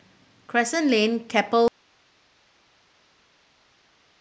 Crescent Lane Keppel